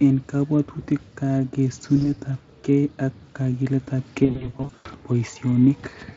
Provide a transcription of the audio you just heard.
eng' kabwaatutik, kageesunetapkei, ak kagiiletapkei ne po poisyonik